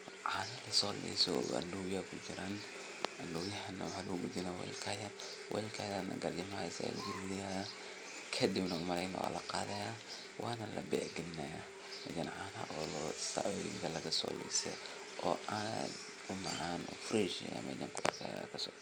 a Lasolise o andowya kuiiran andowyaha ne waha lobadalaya welka yar welka yar ne garjimahas aya lagushuwaya kadib ne walaqathaya wana label galinayaa canon xola lagasolise o and umacan o fresh ah aya meshan kuarkaya